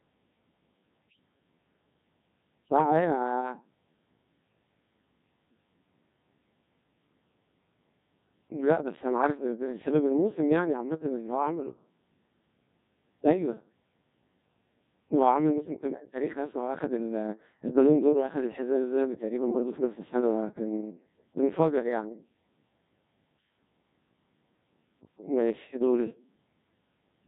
صح ايوه لا بس انا عارف بسبب الموسم يعني عامه اللي هو عمله ايوه هو عمل موسم تم- تاريخي اصلا واخد ال- البالون دور واخد الحذاء الذهبي تقريبا برضو في نفس السنه كان انفجر يعني ماشي دوري